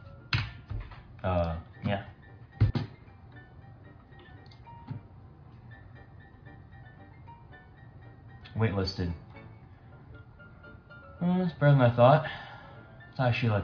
Uh, yeah. Waitlisted. Mm, that's better than I thought. It's actually like